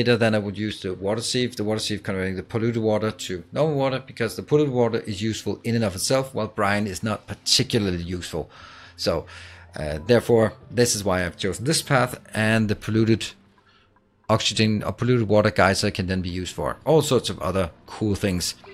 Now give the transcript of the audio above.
than I would use the water sieve. The water sieve converting the polluted water to normal water because the polluted water is useful in and of itself, while brine is not particularly useful. So, uh, therefore, this is why I've chosen this path, and the polluted oxygen or polluted water geyser can then be used for all sorts of other cool things.